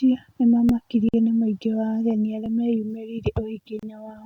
acio nĩ mamakirio nĩ mũingĩ wa ageni arĩa meyumĩririe ũhikinĩ wao